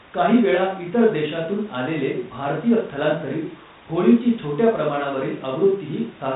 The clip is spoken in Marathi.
काहीवेळा इतर देशांतून आलेले भारतीय स्थलांतरित होळीची छोट्या प्रमाणावरील आवृत्तीही साजरी